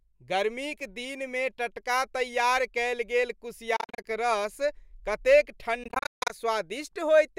गर्मीक दिनमे टटका तैयार कयल गेल कुसियारक रस कते ठण्ढा आ स्वादिष्ट होइत